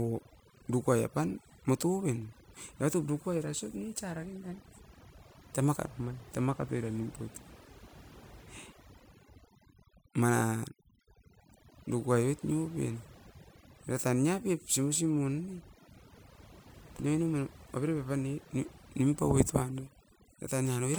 nuo dukuai apan motoven, era top dokuai era sop nature rain dan, tamakat mai, tamakat oiran nimpoit. Nanga nukuai oit niu pien, era tan niapip simu-simun ne? Anoinum e avere paipan ne, nimpa oit uan na etan nia noirap